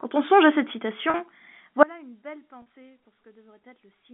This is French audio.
Quand on songe à cette citation,